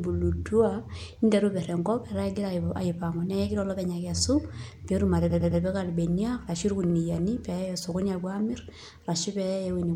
netubulutua niteru aiper eiper enkop, neeku kegira olopeny aikesu apik ilbeniak pee eya sokoni alo amir ashu eweji akeyie